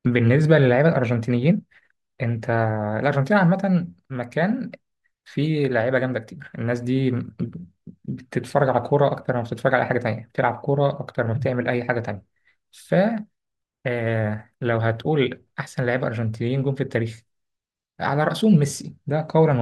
بالنسبة للاعيبة الأرجنتينيين أنت الأرجنتين عامة مكان فيه لعيبة جامدة كتير الناس دي بتتفرج على كورة أكتر ما بتتفرج على حاجة تانية بتلعب كورة أكتر ما بتعمل أي حاجة تانية ف آه، لو هتقول أحسن لعيبة أرجنتينيين جم في التاريخ على رأسهم ميسي ده قولا